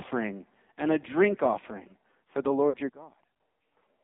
offering and a drink offering for the Lord your God?